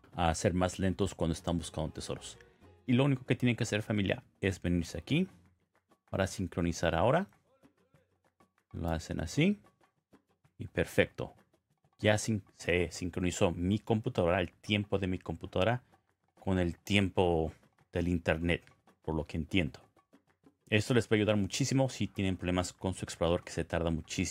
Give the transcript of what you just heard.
a hacer más lentos cuando están buscando tesoros. Y lo único que tienen que hacer familia es venirse aquí para sincronizar ahora. Lo hacen así. Y perfecto. Ya se sincronizó mi computadora, el tiempo de mi computadora, con el tiempo del internet, por lo que entiendo. Esto les va a ayudar muchísimo si tienen problemas con su explorador que se tarda muchísimo